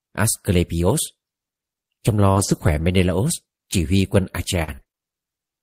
Asclepios Chăm lo sức khỏe Menelaos Chỉ huy quân Achean